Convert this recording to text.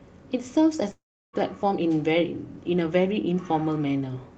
it serves as platform in very in a very informal manner